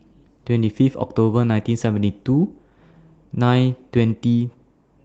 twenty five October nineteen seventy two nine twenty